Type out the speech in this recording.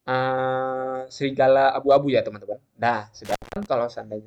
uh, serigala abu-abu ya teman-teman. Nah, sedangkan kalau seandainya